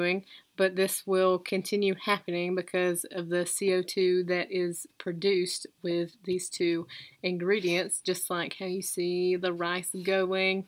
doing, but this will continue happening because of the CO2 that is produced with these two ingredients, just like how you see the rice going